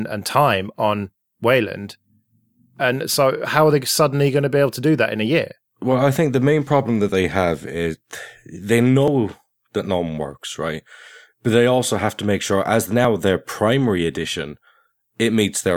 and time on Wayland. And so, how are they suddenly going to be able to do that in a year? Well, I think the main problem that they have is they know that GNOME works, right? But they also have to make sure, as now their primary edition, it meets their